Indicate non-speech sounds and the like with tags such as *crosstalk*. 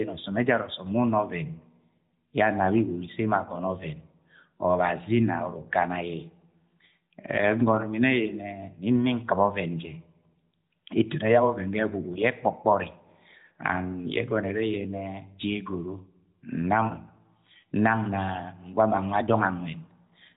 ọsọm ẹjara ọsọm wẹ una ọvẹn ye ana ọvẹn se bebori agọnọ ọvẹn ọbazi uru ukana yẹ *hesitation* ngọnọ nnẹ yẹnẹ nẹ nni nkɨp ọvẹn jẹ eto ẹya̱k ọvẹn yẹ ẹkpọkpọri and yẹ ẹgọnọ ere yẹnẹ ja egoro nnamọ. Nang na ngwams uwa dọng uwẹd